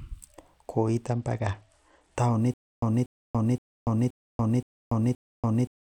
koitan baga taonit